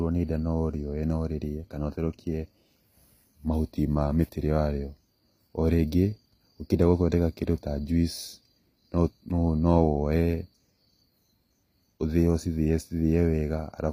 nĩ nda no ũrĩoye na ũrĩrĩe kana ũtherũkie mahuti ma mĩtĩ yayo. O rĩngĩ ũkĩenda gũthondeka kĩndũ ta juice no woe, ũthĩe, ũcithĩe cithĩe wega,